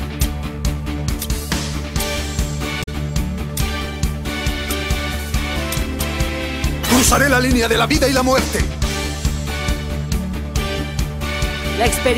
Cruzaré la línea de la vida y la muerte. La